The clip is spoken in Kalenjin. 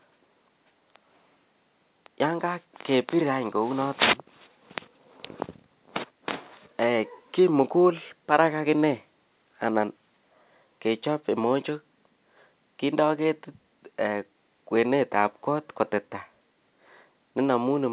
yaan kagebiir any kouunoton kimugul barak ak inee anan kechob kimonchok kindoo ketit kweneet ab koot koteta nenomuun